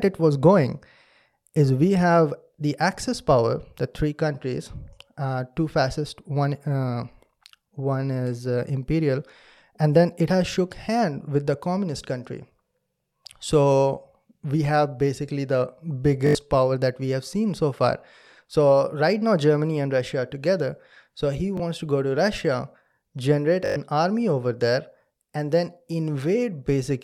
it was going is we have the Axis power, the three countries, uh, two fascist, one uh, one is uh, imperial and then it has shook hand with the communist country so we have basically the biggest power that we have seen so far so right now germany and russia are together so he wants to go to russia generate an army over there and then invade basically